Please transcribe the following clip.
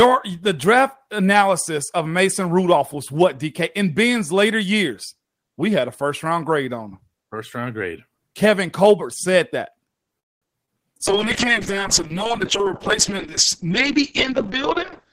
your the draft analysis of Mason Rudolph was what, DK? In Ben's later years, we had a first round grade on him. First round grade. Kevin Colbert said that. So when it came down to knowing that your replacement is maybe in the building,